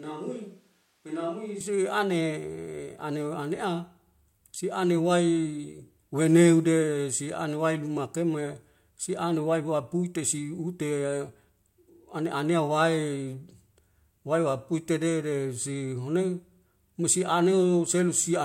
mui penai mui si ane ane ane a si ane wae weneu de si ane waidimakeme siane wae guapute si hutea ane anea wae wae apute de de si honeo musi aneu selu si